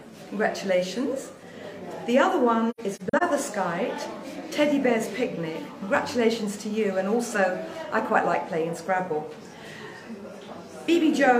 Congratulations. The other one is Blatherskite Teddy Bear's Picnic. Congratulations to you and also I quite like playing Scrabble. BB